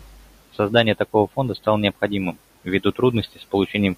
Создание такого фонда стало необходимым ввиду трудностей с получением